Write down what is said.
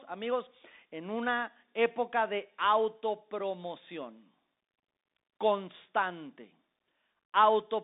amigos, en una época de autopromoción constante.